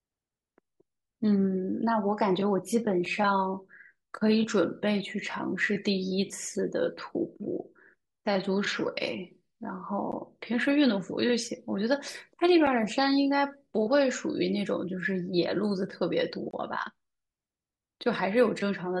嗯，那我感觉我基本上可以准备去尝试第一次的徒步，带足水，然后平时运动服就行。我觉得它这边儿的山应该不会属于那种就是野路子特别多吧，就还是有正常的